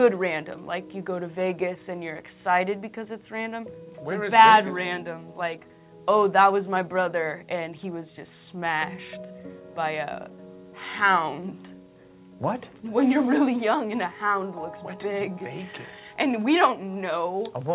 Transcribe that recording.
random, like you go to Vegas and you're excited because it's random. Where is Bad Vegas? random, like, oh, that was my brother and he was just smashed by a hound. What? When you're really young and a hound looks what big. Is Vegas? And we don't know.